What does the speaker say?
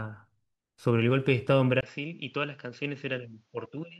era sobre el golpe de Estado en Brasil y todas las canciones eran en portugués